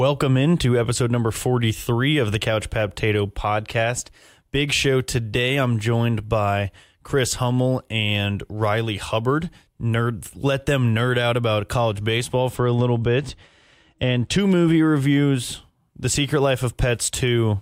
Welcome into episode number 43 of the Couch Potato podcast. Big show today. I'm joined by Chris Hummel and Riley Hubbard. Nerd, let them nerd out about college baseball for a little bit. And two movie reviews The Secret Life of Pets 2